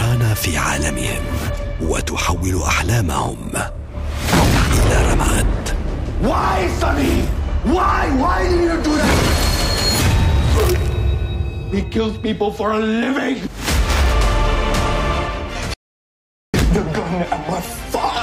في عالمهم وتحول أحلامهم إلى رماد Why, Sonny? Why? Why did you do that? He kills people for a living. the gun at my father.